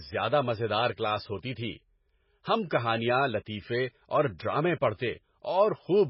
زیادہ مزے دار کلاس ہوتی تھی۔ ہم کہانیاں، لطیفے اور ڈرامے پڑھتے اور خوب